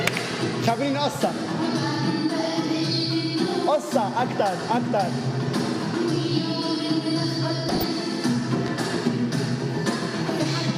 قصة أكتر أكتر